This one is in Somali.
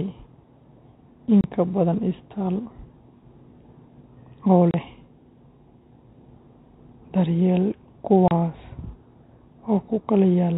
in ka badan isbitaal oo leh, kuwaas oo ku kala yaalla